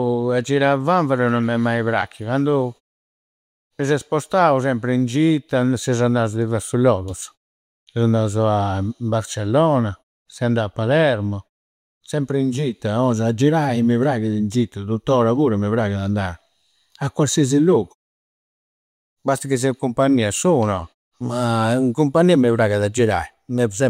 a girai a vanvera non m'è mai pracchiu. Candu, mi seu spostau sempri in gita. Seusu anda a diversu logusu. Seu andausu a Bracellona, seu andau a Palermo. Sempri in gita, onsi a girai mi praghidi in gita. Tutt'ora pura mi praghidi andai. A qualsiasi logu, basta chi seu in compagnia, assou no! Ma in cumpagnia mi praghidi a girai. M'è sempri